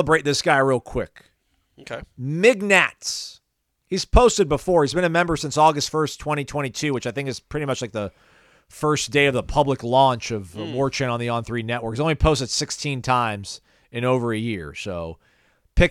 celebrate this guy real quick. Okay. Mignats he's posted before. He's been a member since August 1st, 2022, which I think is pretty much like the first day of the public launch of mm. Warchant on the On3 network. He's only posted 16 times in over a year. So picks